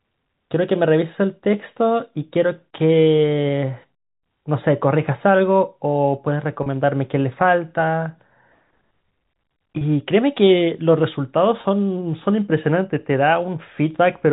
Quiero que me revises el texto y quiero que, no sé, corrijas algo o puedes recomendarme qué le falta. Y créeme que los resultados son, son impresionantes, te da un feedback